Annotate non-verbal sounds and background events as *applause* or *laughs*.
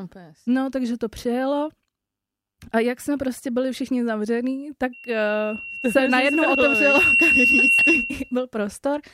No, takže to přijelo. A jak jsme prostě byli všichni zavřený, tak uh, *laughs* se najednou otevřelo *laughs* kadeřnictví, byl prostor,